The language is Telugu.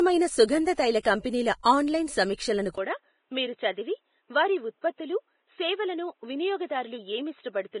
ముఖ్యమైన సుగంధతైల కంపెనీల ఆన్లైన్ సమీక్షలను కూడా మీరు చదివి, వారి ఉత్పత్తులు, సేవలను వినియోగదారులు ఏమి ఇష్టపడుతున్నారు